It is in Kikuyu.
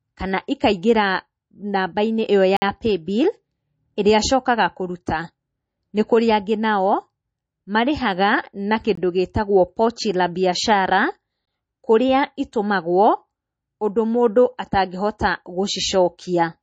kana ikaingĩra namba-inĩ ĩyo ya Paybill ĩrĩa acokaga kũruta. Nĩ kũrĩ angĩ nao, marĩhaga na kĩndũ gĩtagwo Pochi La Biashara kũrĩa itũmagwo, ũndũ mũndũ atangĩhota gũcicokia.